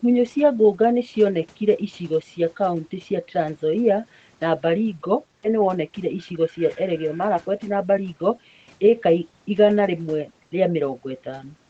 Igunyũ cia ngũnga nĩcionekire icigo cia kauntĩ cia Trans Nzoia na Baringo; nĩwonekire icigo cia Elgeyo Marakwet na Baringo (ĩĩka igana rimwe rĩa mĩrongo ĩtano)